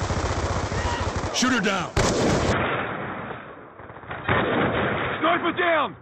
Shoot her down! Sniper down!